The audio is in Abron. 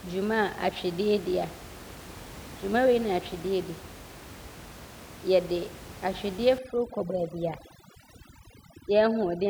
dwuma a atwedeɛ di a, dwuma wei ne atwedeɛ di. Yɛde atwedeɛ foro kɔ baabi a yɛ ahoɔden